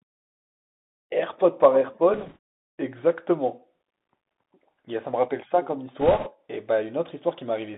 AirPod par AirPod. Exactement. Il y a- ça me rappelle ça comme histoire. Et bah, une autre histoire qui m'est arrivée